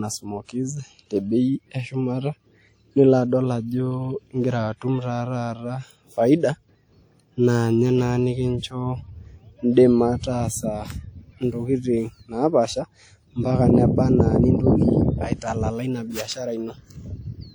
smokies tebei eshumata, nilo adol ajo igira atum taa taata faida, naanye naa nikincho dima taasa ntokiting napaasha, mpaka neba enaa nintoki aitalala ina biashara ino.